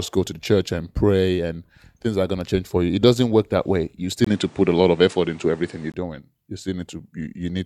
just go to the church and pray and things are gonna change for you. It doesn't work that way. You still need to put a lot of effort into everything you're doing. You still need to you, you need